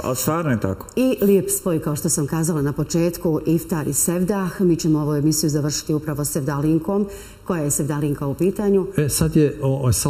ali stvarno je tako. I lijep spoj, kao što sam kazala na početku, Iftar i Sevdah. Mi ćemo ovu emisiju završiti upravo Sevdalinkom. Koja je Sevdalinka u pitanju? E, sad je, sa